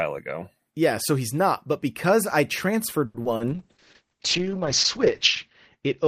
while ago. Yeah, so he's not. But because I transferred one to my Switch, it